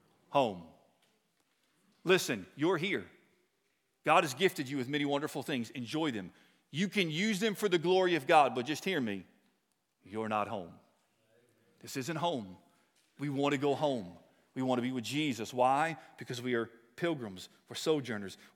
Home. Listen, you're here. God has gifted you with many wonderful things. Enjoy them. You can use them for the glory of God, but just hear me. You're not home. This isn't home. We want to go home. We want to be with Jesus. Why? Because we are pilgrims, we're sojourners,